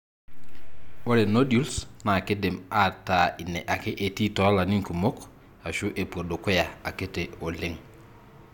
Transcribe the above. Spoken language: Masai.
Ore Nodules na kindim ata ine ake etii tolarin kumok ashu epuo dukuya akiti oleng.